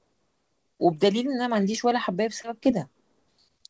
وبدليل إن أنا ما عنديش ولا حباية بسبب كده،